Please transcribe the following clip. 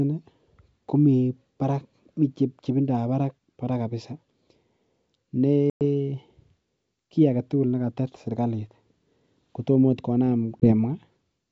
ine ko mii barak mi chepchepindo ap barak kabisa ne kiy agetugul nekatet serikalit kotomo akot kenam kemwa